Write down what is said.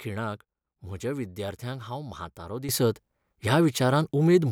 खिणाक, म्हज्या विद्यार्थ्यांक हांव म्हातारो दिसत ह्या विचारान उमेद